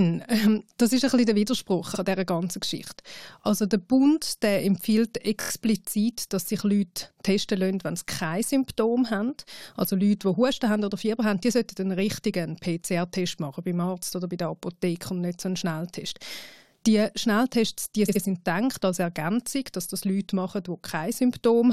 ähm, das ist ein bisschen der Widerspruch an dieser ganzen Geschichte. Also der Bund der empfiehlt explizit, dass sich Leute testen lassen, wenn sie keine Symptome haben. Also Leute, die Husten haben oder Fieber haben, die sollten einen richtigen PCR-Test machen, beim Arzt oder bei der Apotheke und nicht so einen Schnelltest. Die Schnelltests die sind gedacht als Ergänzung, dass das Leute machen, die keine Symptome